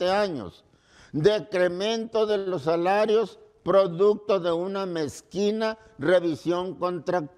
años, decremento de los salarios producto de una mezquina revisión contractual,